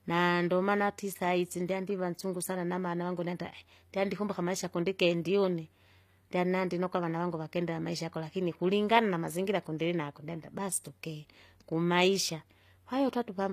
na ndomana ataisaizi ndyandiva nsungu sana namana wangu ndyandikumbuka amaisha kundike ndiune, ndyana ndinokwa avana vangu vakendela amaisha kula, lakini kulingana namazingira kundilinago ndienda basi tuki, kumaisha. Kwahiyo twatupambana